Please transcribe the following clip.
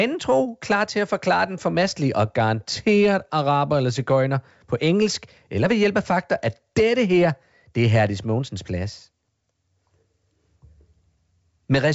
vantro, klar til at forklare den formastlige og garanteret araber eller cigøjner på engelsk, eller ved hjælp af fakta, at dette her, det er Herdis Mogensens plads. Med